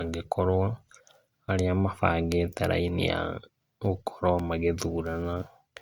angĩkorwo arĩa mabangĩte raini ya gũkorwo magĩthurana